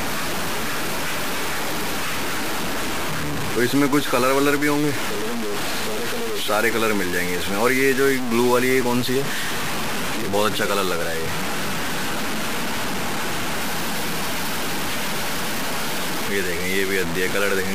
हम्म, तो इसमें कुछ कलर वलर भी होंगे सारे कलर मिल जाएंगे इसमें और ये जो एक ब्लू वाली है कौन सी है ये बहुत अच्छा कलर लग रहा है ये ये देखें ये भी अद्दी है कलर देखें